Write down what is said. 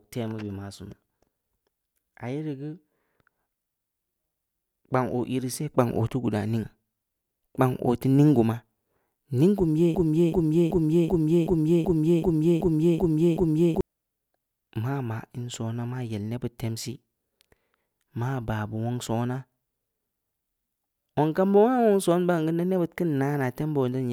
puktemu maa sunu, aah ye rii geu, kpang ooh iirii seh, kpang oo teu guda ning, kpang oo teu ninggumaa. ninggum yee, maa mah in sona, maa yel neb beud tem sii, maa baa beu wong sona, zong kam beud wong son baan geu ndaa nebbeud keun nanaa, tem boo dan